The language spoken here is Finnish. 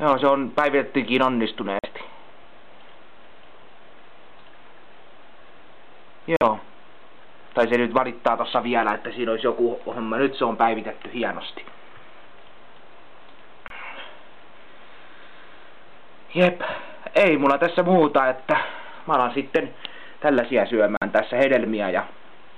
Joo, se on päivitettykin onnistuneesti. Joo. Tai se nyt valittaa tossa vielä, että siinä olisi joku homma. Nyt se on päivitetty hienosti. Jep. Ei mulla tässä muuta, että mä alan sitten tällaisia syömään tässä hedelmiä ja